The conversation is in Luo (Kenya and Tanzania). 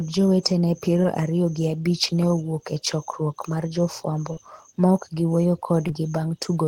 jowetene piero ariyo gi abich ne owuok e chokruok mar jofwambo ma ok giwuoyo kodgi bang' tugo